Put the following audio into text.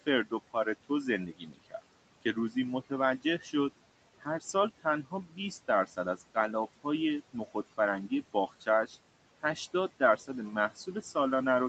ویلفردو پارتو زندگی میکرد. که روزی متوجه شد هر سال تنها 20 درصد از قلافهای نخود فرنگی باخچش 80 درصد محصول سالانه رو